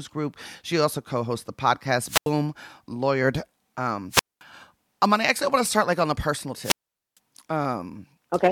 Group. She also co hosts the podcast Boom Lawyered. Um, Imani, actually, I want to start like on the personal Um, Okay.